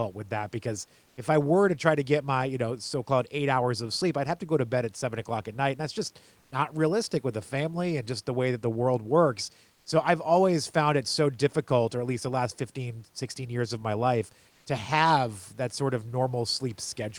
with that because if I were to try to get my, you know, so called eight hours of sleep, I'd have to go to bed at seven o'clock at night. And that's just not realistic with a family and just the way that the world works. So I've always found it so difficult, or at least the last 15, 16 years of my life, to have that sort of normal sleep schedule.